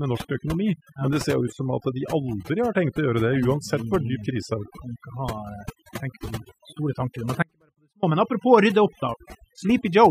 med norsk økonomi. Ja. Men det ser jo ut som at de aldri har tenkt å gjøre det, uansett hvor dyp krisa blir. Kan ikke ha, eh, tenke på de store tankene, man små. Men apropos å rydde opp, da. Sleepy Joe.